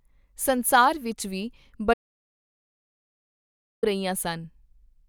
ਸੰਸਾਰ ਵਿਚ ਵੀ ਰਹੀਆਂ ਸਨ.